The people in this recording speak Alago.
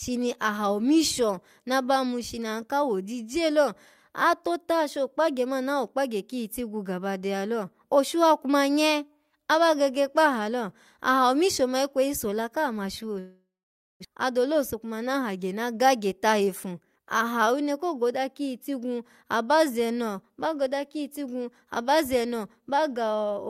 shini aha omisho naba yimu shini auka wojije lo, atota ha shini okpagye man na wokpagye kiyitigwu gaba deya lo, oshu ha kuma nye aba gege kpaha lo aha omisho ma ikweyi sola kaha ma shuwoshu adole owuso kuma na hagye na gagye tahefu aha awine ko goda kiyi tigwu, aba zeno ba goda kiyitigwu, aba zeno ba ga-o-owuso